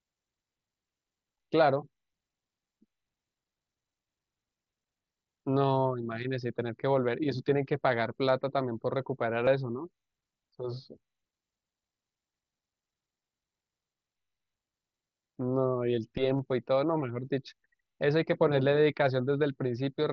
Claro, no, imagínese tener que volver. Y eso tienen que pagar plata también por recuperar eso, ¿no? Entonces, no, y el tiempo y todo, no, mejor dicho. Eso hay que ponerle dedicación desde el principio